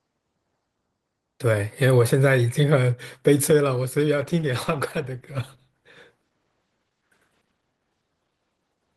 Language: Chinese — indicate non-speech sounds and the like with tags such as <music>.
对，因为我现在已经很悲催了，我所以要听点 <laughs> 欢快的歌。